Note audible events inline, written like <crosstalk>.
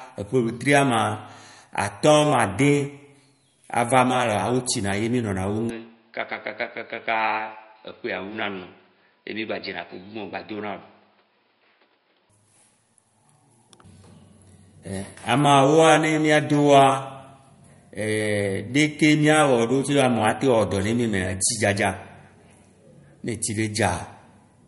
eƒe wetri ama, atɔ amade ava ma la wotsina ye minɔna wo ŋe kakakakakakaaa eƒea wuna enu ye mi gba dzena ƒe bu me gba dona bu. Amawoa, ne mia dowoa, <hesitation> leke mia wɔ ɖo tse ama ya tem wo dɔ ne mì mɛ tsidzadza, ne tsi le dza